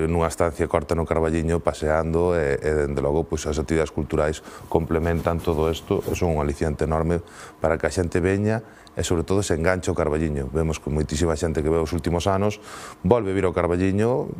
nunha estancia corta no Carballiño paseando e, eh, eh, dende logo pois, as actividades culturais complementan todo isto son un aliciente enorme para que a xente veña e sobre todo se engancha o Carballiño. Vemos que moitísima xente que ve os últimos anos volve vir ao Carballiño,